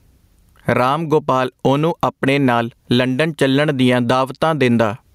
ਰਾਮ ਗੋਪਾਲ ਉਹਨੂੰ ਆਪਣੇ ਨਾਲ ਲੰਡਨ ਚਲਣ ਦੀਆਂ ਦਾਅਵਤਾਂ ਦੇਂਦਾ.